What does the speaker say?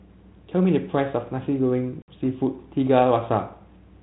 tell me the price of Nasi Goreng seafood Tiga Rasa